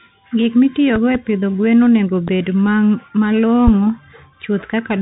Gik mitiyogo e pidho gwen onego obed malong'o chuth kaka